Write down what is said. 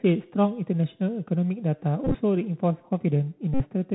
said strong international economic data also reinforced confidence in strengthening